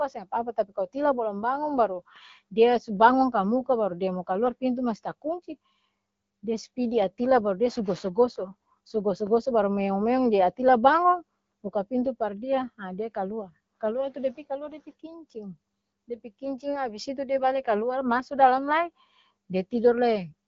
seng apa-apa tapi kalo tila balong bangong baru dia su bangong kamuka baru dia mo kaluar pintu masi takunci, dia su pi di atila baru dia su goso-goso, su goso-goso baru meong-meong di atila bangong, buka pintu par dia, ha dia kaluar, kaluar tu dia pi kaluar dia pi kincing, dia pi kincing abis itu dia bale ka luar maso dalam lai, dia tidor lai,